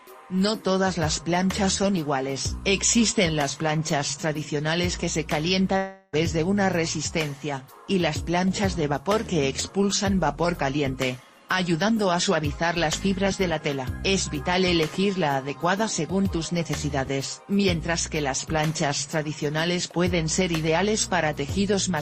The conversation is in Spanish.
No todas las planchas son iguales. Existen las planchas tradicionales que se calientan través de una resistencia, y las planchas de vapor que expulsan vapor caliente ayudando a suavizar las fibras de la tela. Es vital elegir la adecuada según tus necesidades, mientras que las planchas tradicionales pueden ser ideales para tejidos más